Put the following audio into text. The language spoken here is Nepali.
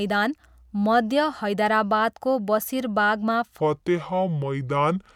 मैदान मध्य हैदराबादको बसिरबागमा फतेह मैदान